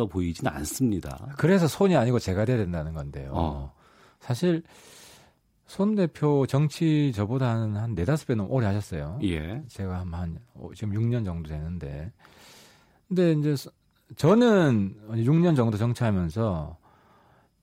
보이지는 않습니다. 그래서 손이 아니고 제가 돼야 된다는 건데요. 어. 사실 손 대표 정치 저보다는 한 네다섯 배는 오래 하셨어요. 예. 제가 한, 지금 6년 정도 되는데. 근데 이제 저는 6년 정도 정치하면서